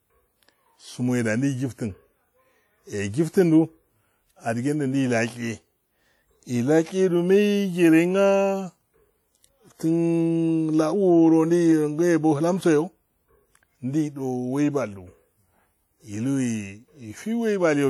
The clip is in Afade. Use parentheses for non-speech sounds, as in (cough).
sheme da ndei sheftin egiftindu adigende adigendo deila chiye elacheyedu mai geren ah tinlau o ro dei (unintelligible) deibo soyo we balo ilo ifiwei bal